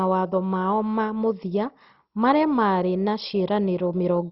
mawatho mao ma mũthia, marĩa maarĩ na ciĩranĩro mĩrongo